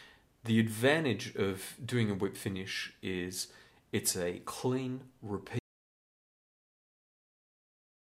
The advantage of doing a whip finish is it's a clean, repeatable,